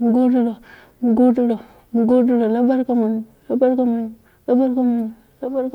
mu godiro, mu godiro mu godiro mu godiro, mu godiro, ki barka mundo, la barka mondo, la barka